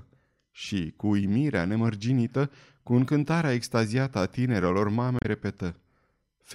Și, cu uimirea nemărginită, cu încântarea extaziată a tinerelor mamei, repetă.